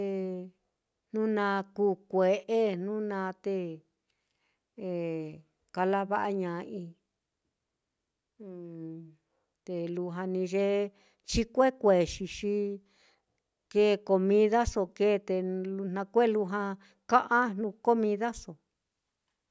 eh jnu na kuu kue'e, jnu na te kala va'aña'ai, te lujua ni ye chikue kuexi xi kee comidaso kee te na kue lujua te kaa ajnu comidaso.